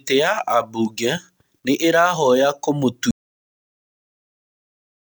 Kamĩtĩ ya ambunge nĩ ĩrahoya kũmũtwĩria